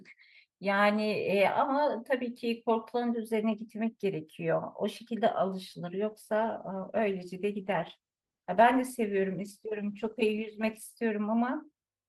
Yani e, ama tabii ki korkuların üzerine gitmek gerekiyor. O şekilde alışılır. Yoksa e, öylece de gider. Ya ben de seviyorum, istiyorum. Çok iyi yüzmek istiyorum ama